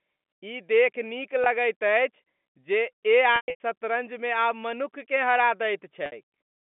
ई देखि नीक लगैत अछि जे ए.आइ. शतरञ्जमे आब मनुक्खकेँ हरा दैत छैक।